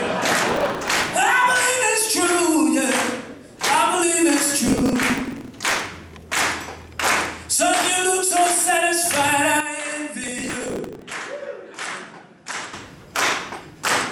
I believe it's true, yeah. I believe it's true. Son, you look so satisfied, I envy you.